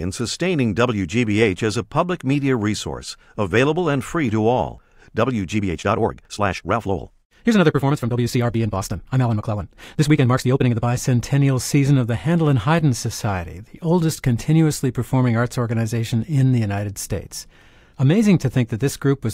in sustaining WGBH as a public media resource, available and free to all. WGBH.org slash Ralph Lowell. Here's another performance from WCRB in Boston. I'm Alan McLellan. This weekend marks the opening of the bicentennial season of the Handel and Haydn Society, the oldest continuously performing arts organization in the United States. Amazing to think that this group was